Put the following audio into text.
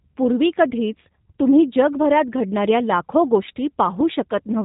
पुर्वी कधीच तुम्ही जगभरात घडणाऱ्या लाखॊ गोष्टी पाहू शकत